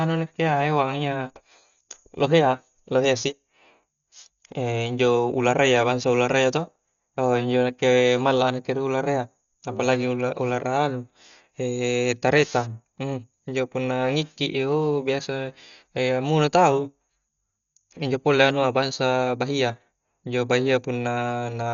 anu nakke iya hewang iya lohe iya lohe iya sih injo ularayya, bangsa ularayya to ou njo nakke malla a nakke ri ulara iya apalagi ulara-ulara anu tarekang injo punna ngikki i ou biasa ammuno tau injo pole anua bangsa bahia injo bahia punna na